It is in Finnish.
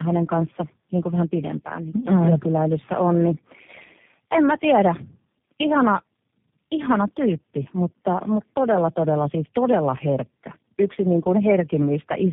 hänen kanssa niin kuin vähän pidempään, niin kuin tuossa mm. yökyläilyssä on. Niin en mä tiedä. Ihana, ihana tyyppi, mutta, mutta todella, todella, siis todella herkkä yksi niin kuin herkimmistä